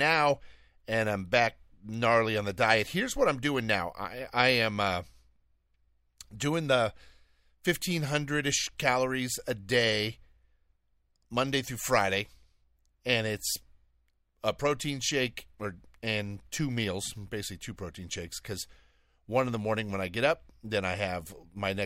now, and I'm back gnarly on the diet. Here's what I'm doing now. I I am uh, doing the 1500 ish calories a day, Monday through Friday, and it's a protein shake or and two meals, basically two protein shakes, because one in the morning when I get up, then I have my